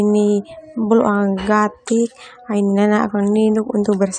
ini baloas nganggatik au ini nanaa nininuk untuk